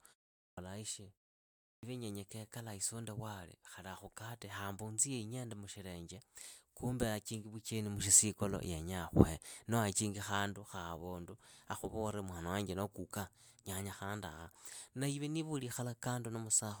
akholaa ishi. niive isunde wali khali akhukate hamba unzihe inyende mushilenje kumbe achingi vucheni mushisikolo yenya akhuhe, noho achingi khandu kha avundu akhuvole mwana wanje noho kuka nyanya khanduakha. Na ive niiva uliikhala kando na musakhuluuyu,